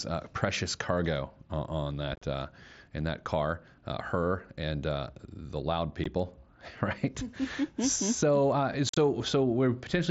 uh, precious cargo uh, on, that uh, in that car. Uh, her and uh, the loud people right? so, uh, so, so we're potentially